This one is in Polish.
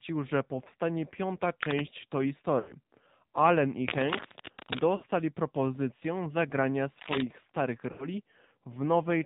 że powstanie piąta część Toy Story. Allen i Hanks dostali propozycję zagrania swoich starych roli w nowej